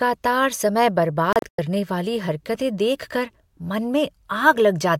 लगातार समय बर्बाद करने वाली हरकतें देख कर मन में आग लग